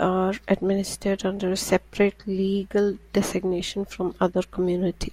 are administered under a separate legal designation from other communities.